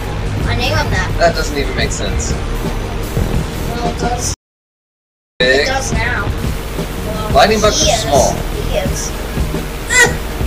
I named him that. That doesn't even make sense it does big? It does now. Well, Lightning bugs are is. small. He is.